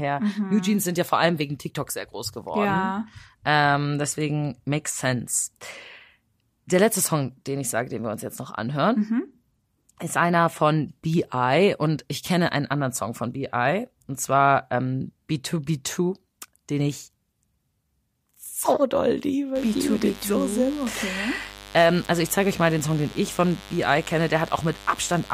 Mhm. New Jeans sind ja vor allem wegen TikTok sehr groß geworden. Ja. Ähm, deswegen makes sense. Der letzte Song, den ich sage, den wir uns jetzt noch anhören, mhm. ist einer von B.I. und ich kenne einen anderen Song von B.I. und zwar ähm, B2B2, den ich so doll liebe. Ich liebe den so sehr. Okay. Ähm, also ich zeige euch mal den Song, den ich von BI kenne. Der hat auch mit Abstand